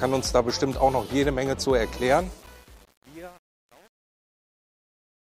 kann uns da bestimmt auch noch jede Menge zu erklären. Wir laufen jetzt noch ein bisschen